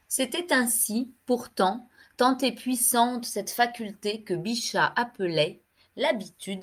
C'était ainsi, pourtant, tant est puissante cette faculté que Bichat appelait : «l'habitude